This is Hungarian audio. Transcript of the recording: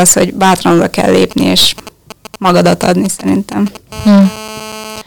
az, hogy bátran oda kell lépni, és magadat adni szerintem. Hm.